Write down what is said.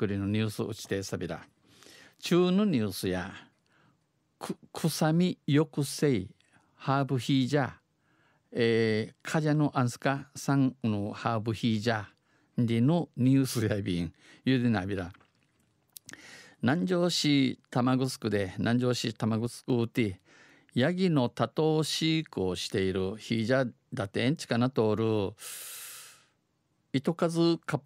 りのニュースうちてさびら中のニュースやく臭み抑制ハーブヒージャーえー、カジャのアンスカさんのハーブヒージャーりのニュースやびんゆでなびら南城市玉城で南城市玉城うてヤギの多頭飼育をしているヒじジャダテンチかなおる糸数カ